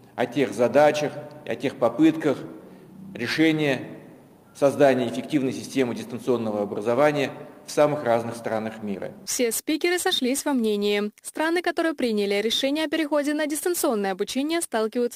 о тех задачах, о тех попытках решения создания эффективной системы дистанционного образования в самых разных странах мира. Все спикеры сошлись во мнении. Страны, которые приняли решение о переходе на дистанционное обучение, сталкиваются